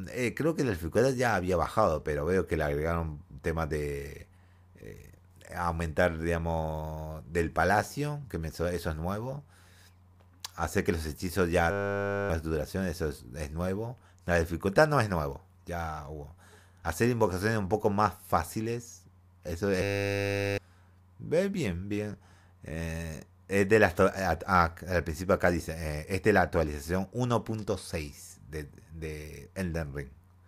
Mm, eh, creo que la dificultad ya había bajado, pero veo que le agregaron temas de eh, aumentar, digamos, del palacio, que eso es nuevo. Hacer que los hechizos ya menos duración, eso es, nuevo. La dificultad no es nuevo, ya hubo. Hacer invocaciones un poco más fáciles, eso es Bien, bien. Eh, es de la, al principio acá dice, eh, es la actualización 1.6 de, de Elden Ring.